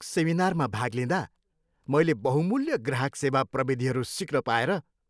सेमिनारमा भाग लिँदा, मैले बहुमूल्य ग्राहक सेवा प्रविधिहरू सिक्न पाएर